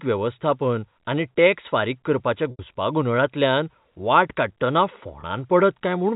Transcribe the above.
वेवस्थापन आनी टॅक्स फारीक करपाच्या घुसपागोंदळांतल्यान वाट काडटना फोंडांत पडत काय म्हूण